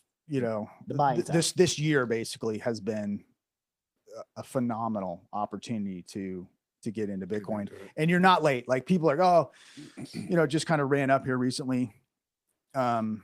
you know the buying th- this this year basically has been a phenomenal opportunity to to get into Bitcoin. and you're not late. Like people are, oh, you know, just kind of ran up here recently. Um,